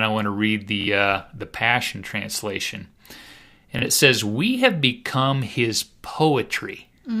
I want to read the, uh, the Passion Translation. And it says, We have become His poetry,